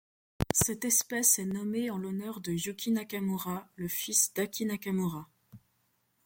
Cette espèce est nommée en l'honneur de Yuki Nakamura, le fils d'Aki Nakamura.